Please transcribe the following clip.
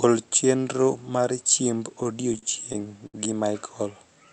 gol chenro mar chiemb odiechieng gi michael